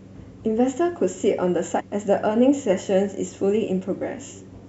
investor could sit on the sidelines as the earning sessions is fully in progress